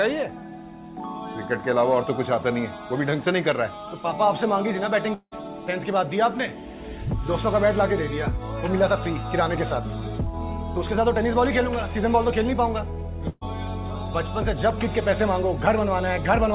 ये क्रिकेट के अलावा और तो कुछ आता नहीं है वो भी ढंग से नहीं कर रहा है तो पापा आपसे मांगी थी ना बैटिंग टेंथ के बाद दिया आपने 200 का बैट लाके दे दिया वो मिला था फ्री किराने के साथ तो उसके साथ तो टेनिस बॉल ही खेलूंगा सीजन बॉल तो खेल नहीं पाऊंगा बचपन से जब किट के पैसे मांगो घर बनवाना है घर बनवाना